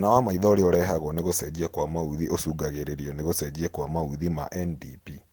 wa maitho ũrĩa ũrehagwo nĩ gũcenjia kwa maũthĩ ũcũngagĩrĩrio nĩ gũcenjia kwa maũthĩ ma NDP